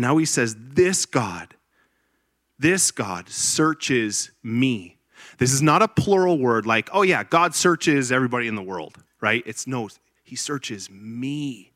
now he says, This God, this God searches me. This is not a plural word like, oh yeah, God searches everybody in the world right? It's no, he searches me.